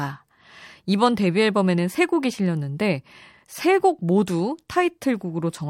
이번 데뷔 앨범에는 세 곡이 실렸는데 세 곡 모두 타이틀곡으로 정할